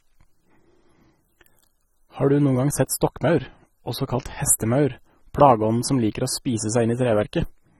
Har du noen gang sett stokkmaur, også kalt hestemaur, plageånden som liker å spise seg inn i treverket?